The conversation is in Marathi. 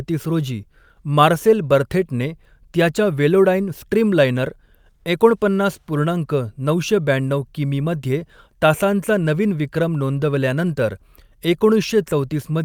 तेहत्तीस रोजी मार्सेल बर्थेटने त्याच्या वेलोडाइन स्ट्रीमलाइनर एकोणपन्नास पूर्णांक नऊशे ब्याण्णव किमीमध्ये तासांचा नवीन विक्रम नोंदवल्यानंतर, एकोणीसशे चौतीसमध्ये